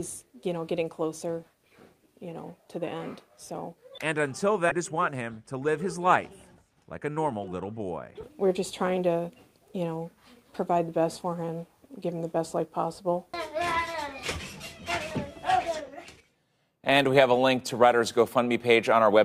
he's, you know, getting closer, you know, to the end. So And until then, just want him to live his life like a normal little boy. We're just trying to, you know, provide the best for him, give him the best life possible. And we have a link to Ryder's GoFundMe page on our